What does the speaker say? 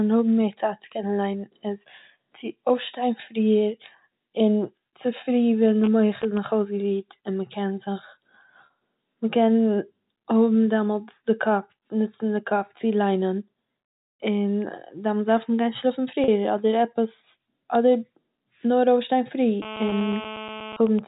און האבן מער צייט צו קענען ליינען איז, צו אויפשטיין פריער, און צופרי ווען די מח איז נאך אויסגערוהט און מ'קען זיך- מ'קען האבן דעמאלטס די קאפ, ניצן די קאפ צו ליינען און, דאמאלטס דארף מען גיין שלאפן פריער, אדער עפעס- אדער נאר אויפשטיין פרי, און האבן